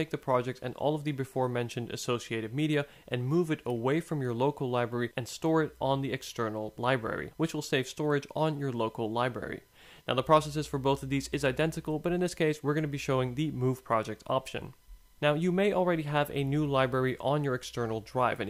the project and all of the before mentioned associated media and move it away from your local library and store it on the external library, which will save storage on your local library. Now the processes for both of these is identical, but in this case, we're going to be showing the move project option. Now you may already have a new library on your external drive, and